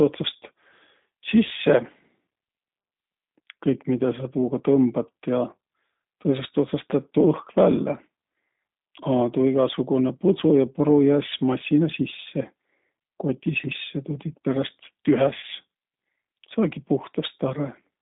otsas sisse, kõik, midä sa tuuga tõmbat, ja tõõsõst otsast lätt tuu õhk vällä. A tuu egäsugunõ pudsu ja puru jääs massina sisse. Koti sisse. Tuu tiit peräh tühäs. Saagi puhtas tarõ.